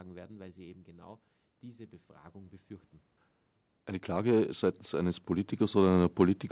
werden, weil sie eben genau diese Befragung befürchten. Eine Klage seitens eines Politikers oder einer Politikerin